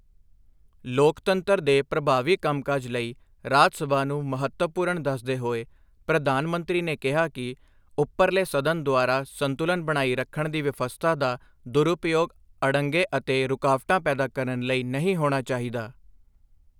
ਲੋਕਤੰਤਰ ਦੇ ਪ੍ਰਭਾਵੀ ਕੰਮਕਾਜ ਲਈ ਰਾਜ ਸਭਾ ਨੂੰ ਮਹੱਤਵਪੂਰਨ ਦੱਸਦੇ ਹੋਏ ਪ੍ਰਧਾਨ ਮੰਤਰੀ ਨੇ ਕਿਹਾ ਕਿ ਉੱਪਰਲੇ ਸਦਨ ਦੁਆਰਾ ਸੰਤੁਲਨ ਬਣਾਈ ਰੱਖਣ ਦੀ ਵਿਵਸਥਾ ਦਾ ਦੁਰਉਪਯੋਗ ਅੜੰਗੇ ਅਤੇ ਰੁਕਾਵਟਾਂ ਪੈਦਾ ਕਰਨ ਲਈ ਨਹੀਂ ਹੋਣਾ ਚਾਹੀਦਾ।